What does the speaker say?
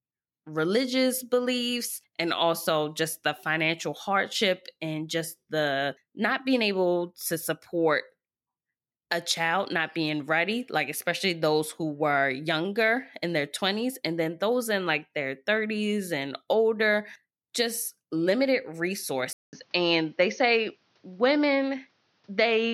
religious beliefs and also just the financial hardship and just the not being able to support a child not being ready, like especially those who were younger in their 20s, and then those in like their 30s and older, just limited resources. And they say women, they